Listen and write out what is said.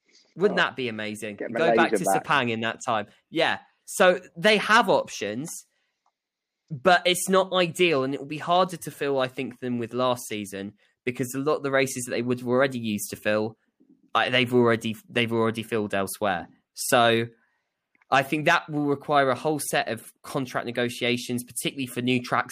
Wouldn't oh, that be amazing? Go back to back. Sepang in that time. Yeah. So they have options, but it's not ideal, and it will be harder to fill, I think, than with last season because a lot of the races that they would have already used to fill, like they've already they've already filled elsewhere. So I think that will require a whole set of contract negotiations, particularly for new tracks.